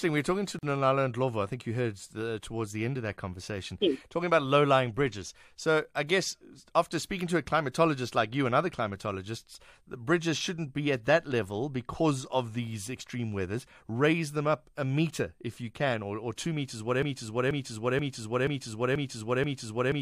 We were talking to an and Lovo. I think you heard the, uh, towards the end of that conversation, yes. talking about low lying bridges. So, I guess after speaking to a climatologist like you and other climatologists, the bridges shouldn't be at that level because of these extreme weathers. Raise them up a meter if you can, or, or two meters, whatever